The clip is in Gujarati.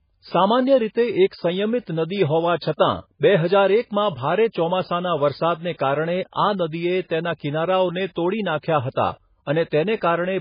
સામાન્ય રીતે એક સંયમિત નદી હોવા છતાં, બે હજાર એકમાં ભારે ચોમાસાનાં વરસાદને કારણે આ નદીએ તેના કિનારાઓને તોડી નાંખ્યા હતા અને તેને કારણે